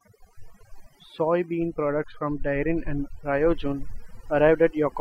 Soy bean products from Dairen and Ryojun arrived at